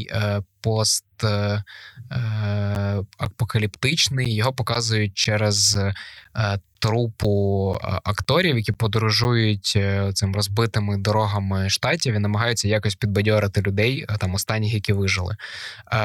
е, пост. Апокаліптичний його показують через трупу акторів, які подорожують цим розбитими дорогами штатів і намагаються якось підбадьорити людей там останніх, які вижили.